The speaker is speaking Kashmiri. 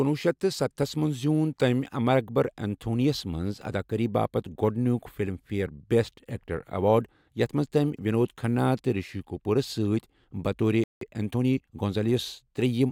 کُنٛوُہ شیٚتھ تہٕ ستستتھس منٛز زیوٗن تٔمۍ اَمر اَکبر ایٚنتھونی یس منٛز اَداکٲری باپتھ گۄڈنیُک Filmfare best actor award, یتھ منٛز تٔمۍ وِنود کھنہ تہٕ رِشی کٔپوٗرس سۭتۍ بطور ایٚنتھونی گونسالویس ترٛیٚیِم